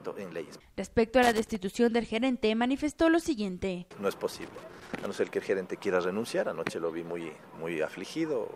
en leyes. Respecto a la destitución del gerente, manifestó lo siguiente. No es posible, a no ser que el gerente quiera renunciar. Anoche lo vi muy, muy afligido